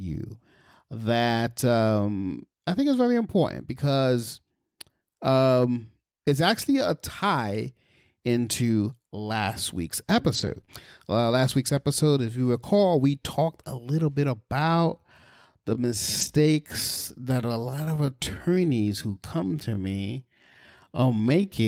you that um, I think is very important because um, it's actually a tie into last week's episode. Uh, last week's episode, if you recall, we talked a little bit about the mistakes that a lot of attorneys who come to me are making